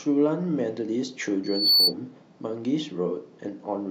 Lan Methodist Children's Home Mangis Road and Onraet